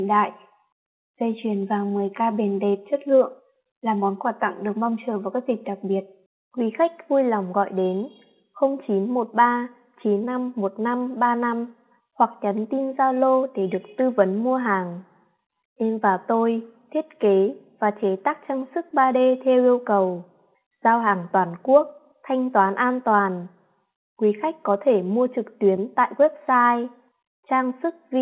đại. Dây chuyền vàng 10K bền đẹp chất lượng là món quà tặng được mong chờ vào các dịp đặc biệt. Quý khách vui lòng gọi đến 0913 95 15 35 hoặc nhắn tin Zalo để được tư vấn mua hàng. Em và tôi thiết kế và chế tác trang sức 3D theo yêu cầu, giao hàng toàn quốc, thanh toán an toàn. Quý khách có thể mua trực tuyến tại website trang sức